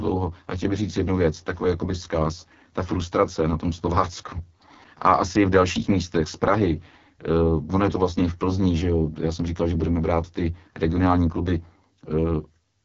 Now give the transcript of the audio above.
dlouho. A chtěl bych říct jednu věc, takový jakoby zkaz, ta frustrace na tom Slovácku a asi v dalších místech z Prahy, Uh, ono je to vlastně v Plzni, že jo, já jsem říkal, že budeme brát ty regionální kluby uh,